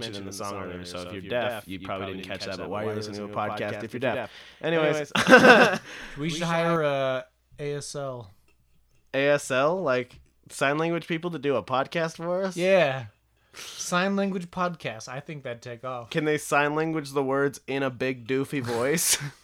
mention in the song earlier. So if you're deaf, you probably didn't catch that. But why are you listening to a podcast if you're deaf? Anyways, we should hire uh, a ASL. ASL, like sign language people, to do a podcast for us. Yeah. Sign language podcast. I think that'd take off. Can they sign language the words in a big doofy voice?